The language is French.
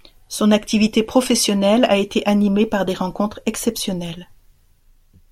Son activité professionnelle a été animée par des rencontres exceptionnelles.